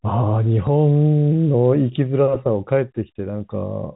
ああ、日本の生きづらさを帰ってきて、なんか、